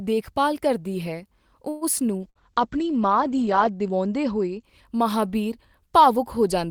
ਦੇਖਭਾਲ ਕਰਦੀ ਹੈ, ਉਸ ਨੂੰ ਆਪਣੀ ਮਾਂ ਦੀ ਯਾਦ ਦਿਵਾਉਂਦੇ ਹੋਏ ਮਹਾਬੀਰ ਭਾਵੁਕ ਹੋ ਜਾਂਦਾ